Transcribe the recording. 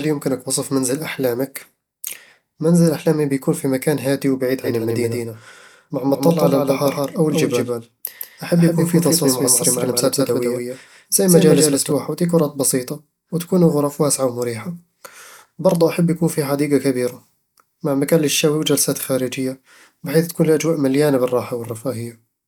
يمكنك وصف منزل أحلامك؟ منزل أحلامي بيكون في مكان هادي وبعيد عن المدينة، مع مطل على البحر أو الجبال أحب يكون فيه تصميم عصري، مع لمسات بدوية، زي مجالس مفتوحة وديكورات بسيطة، وتكون الغرف واسعة ومريحة وبرضه أحب يكون فيه حديقة كبيرة، مع مكان للشوي وجلسات خارجية، بحيث تكون الأجواء مليانة بالراحة والرفاهية